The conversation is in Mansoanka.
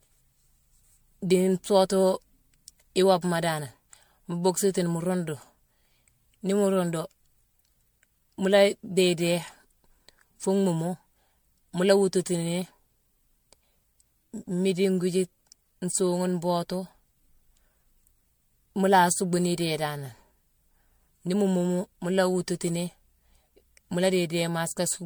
dii nsootoo iwoobema danane mu bocksini mu ruundu. Nii mu ruundu, mu la déye idéé fuu mhuumu, mu la wuututini mmiidine ngiijide, nsuughune, mbootu, mu la suckbu ni ndéé danane. Nii mu muumu, mu la wuututini, mu la déye idéé mass ka